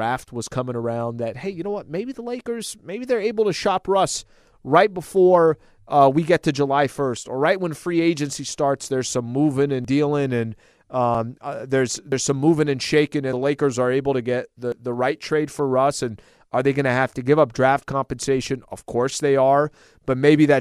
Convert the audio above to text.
draft was coming around that, hey, you know what? Maybe the Lakers, maybe they're able to shop Russ right before uh, we get to July 1st or right when free agency starts. There's some moving and dealing and um, uh, there's there's some moving and shaking, and the Lakers are able to get the, the right trade for Russ. And are they going to have to give up draft compensation? Of course they are, but maybe that